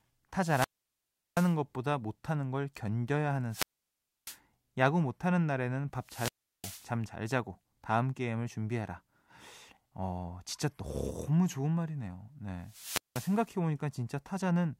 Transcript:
것보다 못하는 걸 견뎌야 하는 야구 못하는 날에는 밥 잠 잘 자고 다음 게임을 준비해라. 어, 진짜 너무 좋은 말이네요. 네. 보니까 진짜 타자는